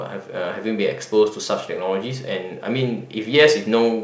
have uh have you been exposed to such technologies and I mean if yes if no